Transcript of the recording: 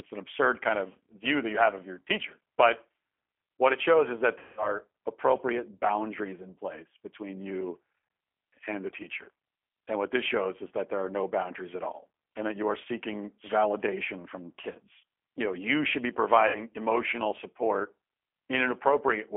it's an absurd kind of view that you have of your teacher. But what it shows is that are appropriate boundaries in place between you and the teacher. And what this shows is that there are no boundaries at all, and that you are seeking validation from kids. You know, you should be providing emotional support in an appropriate